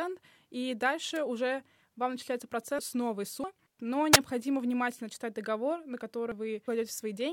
и дальше уже вам начисляется процент с новой суммы — но необходимо внимательно читать договор, на который вы кладете свои